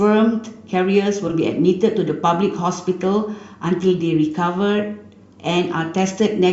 confirmed carriers will be admitted to a public hospital until they recover and are tested